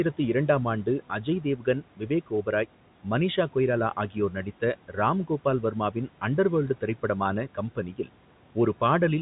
இரண்டாம் ஆண்டு அஜய் தேவ்கன், விவேக் ஓபராய், மனிஷா கொய்ராலா ஆகியோர் நடித்த ராம் கோபால் வர்மாவின் அண்டர்வேர்ல்ட் திரைப்படமான கம்பெனியில் ஒரு பாடலில்